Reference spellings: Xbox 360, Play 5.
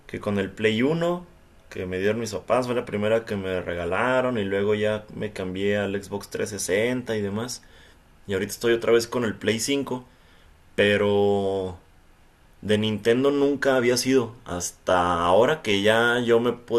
que con el Play Uno que me dieron mis papás, fue la primera que me regalaron y luego ya me cambié al Xbox 360 y demás. Y ahorita estoy otra vez con el Play 5, pero de Nintendo nunca había sido. Hasta ahora que ya yo me pude